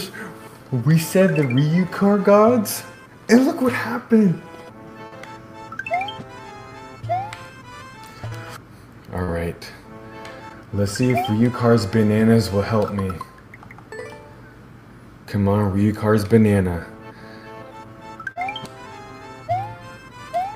We said the Ryukahr gods? And look what happened! Alright. Let's see if car's bananas will help me. Come on, car's banana.